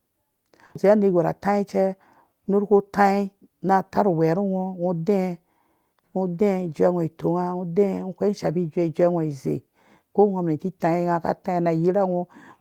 Dzowe anergwar atai cɛ ner ku tai na tar uwe rhu ngɔ ngɔ dɛɛ ngɔ dɛɛ ngo dɛɛ juɛ ngɔ tonga ngɔ dɛɛ ngo wheng sha pi ijuɛ ijuɛ ngɔ zei ko ngamɔti ki tai nga ka tai na yirha ngɔ